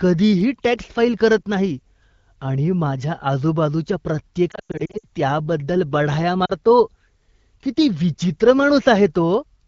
कधीही tax file करत नाही आणि माझ्या आजूबाजूच्या प्रत्येकाकडे त्याबद्दल बढाया मारतो. किती विचित्र माणूस आहे तो.